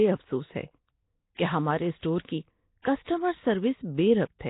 افسوس ہے کہ ہمارے اسٹور کی کسٹمر سروس بے ربط ہے۔